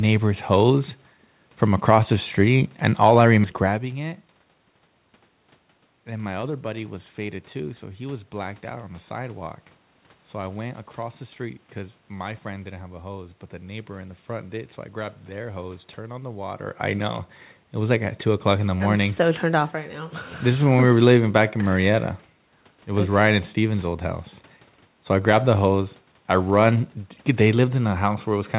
neighbor's hose from across the street, and all I remember grabbing it and my other buddy was faded too, so he was blacked out on the sidewalk. So I went across the street because my friend didn't have a hose, but the neighbor in the front did. So I grabbed their hose, turned on the water. I know it was like at two o'clock in the morning. I'm so turned off right now. this is when we were living back in Marietta. It was Ryan and Steven's old house. So I grabbed the hose. I run. They lived in a house where it was kind